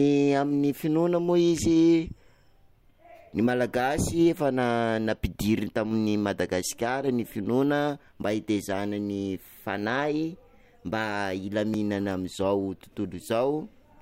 amin'ny finoana moa izy, ny Malagasy efa nampoidirina tamin' i Madagasikara ny finoana mba hitezana ny fanahy mba hilaminana amin'izao tontolo izao.